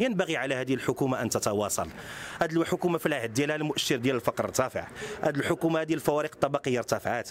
ينبغي على هذه الحكومه ان تتواصل هذه الحكومه في العهد ديالها المؤشر ديال الفقر ارتفع هذه الحكومه هذه الفوارق الطبقيه ارتفعت